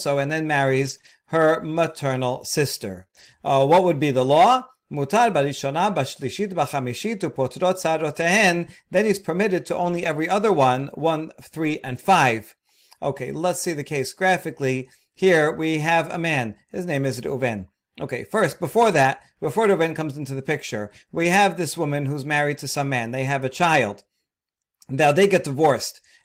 and then marries her maternal sister. Uh, what would be the law? mutar barishona, bashlishit, bachamisit, upotro sarotehen. then he's permitted to only every other one, one, three, and five. Okay, let's see the case graphically. Here we have a man. His name is Reuven. Okay, first, before that, before Reuven comes into the picture, we have this woman who's married to some man. They have a child. Now they get divorced